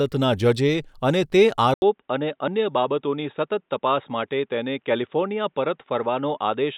અદાલતના જજે અને તે આરોપ અને અન્ય બાબતોની સતત તપાસ માટે તેને કેલિફોર્નિયા પરત ફરવાનો આદેશ